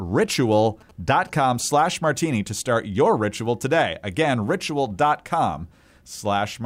ritual.com slash martini to start your ritual today. Again, ritual.com slash